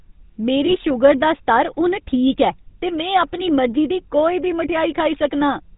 मेरी शूगर दा स्तर हून ठीक ऐ ते में अपनी मर्जी दी कोई बी मठेआई खाई सकनां।